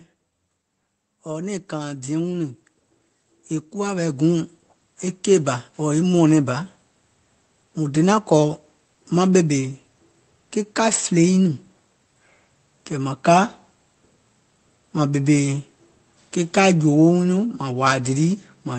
ɔ̀ɔ̀ nɛ̀ŋ kȧȧìŋ diɛŋ wɔŋ nɛɛ̀ŋ, è kuwa wɛ̀i e keì bȧ ɔ̀ɔ̀ e mɔ̀ɔ̀nɛŋ bȧ, mùŋ donȧŋ kɔ̀ maŋ ɓèmè ke kaì fìle nyiŋ nɛɛ̀ŋ, kɛ̀ mȧŋ ka mȧŋ ɓèmè ke kaì jòòwo wuŋ nɔɔ̀ŋ mȧŋ hòȧ dìlìi mȧŋ